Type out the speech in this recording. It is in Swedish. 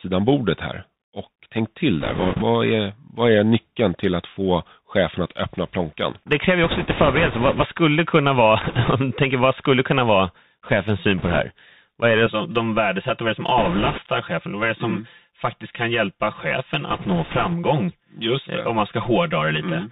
sidan bordet här? Och tänk till där. Vad, vad, är, vad är nyckeln till att få chefen att öppna plånkan? Det kräver ju också lite förberedelse. Vad, vad skulle kunna vara, tänker, vad skulle kunna vara chefens syn på det här? Vad är det som de värdesätter? Vad är det som avlastar chefen? Vad är det som mm. faktiskt kan hjälpa chefen att nå framgång? Just det. Eh, om man ska hårdra det lite. Mm.